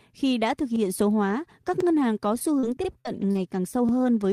Khi đã thực hiện số hóa, các ngân hàng có xu hướng tiếp cận ngày càng sâu hơn với